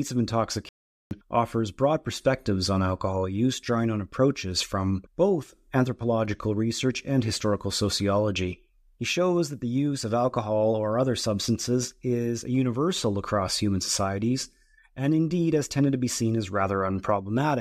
of Intoxication, offers broad perspectives on alcohol use, drawing on approaches from both anthropological research and historical sociology. He shows that the use of alcohol or other substances is universal across human societies, and indeed has tended to be seen as rather unproblematic,